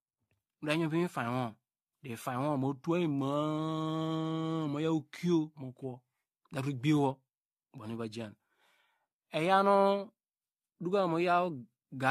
yaw yon mu ivom ifany wor mu tuwany ma mu yaw ikio mokowo mokri gbiye wo uboni va jan udokoma mu mu yaw garri